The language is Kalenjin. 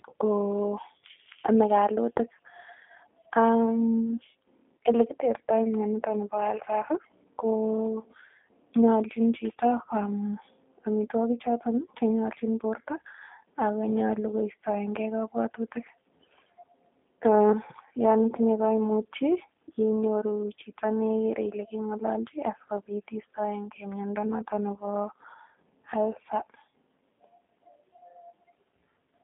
ko ome kalutik um elekitoretitoo mioniton nibo ulcers ih ko nyolchin chito koam amitwogik choton chenyolchin borto ak nyolu kostoengee kobwotutik yon itinye koimut ih inyoru chito nekere ile keng'ololji asikobit istoengee miondo noton nebo ulcer